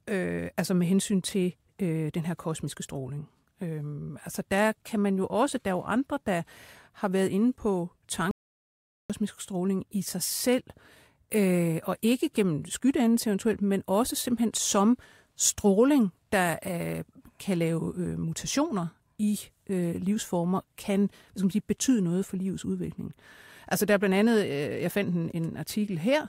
øh, altså med hensyn til øh, den her kosmiske stråling. Øh, altså, der kan man jo også, der er jo andre, der har været inde på tanken kosmisk stråling i sig selv, øh, og ikke gennem skydannelse eventuelt, men også simpelthen som stråling, der øh, kan lave øh, mutationer i øh, livsformer kan som man sige, betyde noget for livets udvikling. Altså der er blandt andet, øh, jeg fandt en, en artikel her